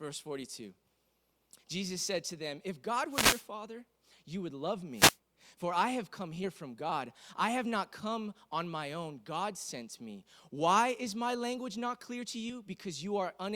Verse 42. Jesus said to them, If God were your father, you would love me for I have come here from God. I have not come on my own. God sent me. Why is my language not clear to you? Because you are